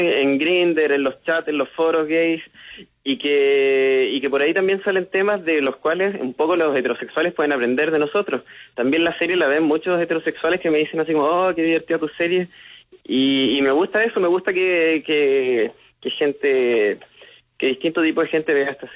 en, en Grindr, en los chats, en los foros gays, y que, y que por ahí también salen temas de los cuales un poco los heterosexuales pueden aprender de nosotros. También la serie la ven muchos heterosexuales que me dicen así como, oh, qué divertida tu serie. Y, me gusta eso, me gusta que, que, gente, que distinto tipo de gente vea esta